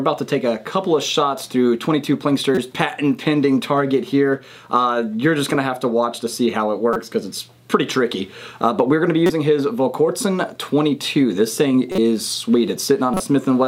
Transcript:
about to take a couple of shots through 22 Plinkster's patent pending target here. Uh, you're just gonna have to watch to see how it works because it's pretty tricky. Uh, but we're going to be using his Volquartsen 22. This thing is sweet. It's sitting on a Smith &